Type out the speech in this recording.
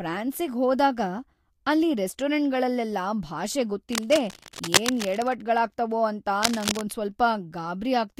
ಫ್ರಾನ್ಸಿಗ್‌ ಹೋದಾಗ ಅಲ್ಲಿ ರೆಸ್ಟೋರೆಂಟ್ಗಳಲ್ಲೆಲ್ಲ ಭಾಷೆ ಗೊತ್ತಿಲ್ದೇ ಏನ್‌ ಯಡವಟ್‌ಗಳಾಗ್ತಾವೋ ಅಂತ ನಂಗೊಂದ್ ಸ್ವಲ್ಪ ಗಾಬ್ರಿ ಆಗ್ತಿದೆ.